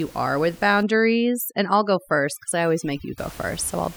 you are with boundaries? And I'll go first because I always make you go first. So I'll be